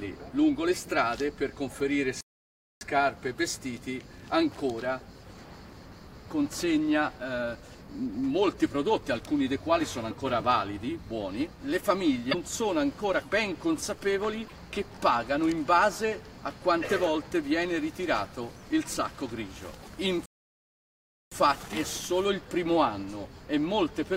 lungo le strade per conferire scarpe e vestiti, ancora consegna eh, molti prodotti, alcuni dei quali sono ancora validi, buoni. Le famiglie non sono ancora ben consapevoli che pagano in base a quante volte viene ritirato il sacco grigio. Infatti è solo il primo anno e molte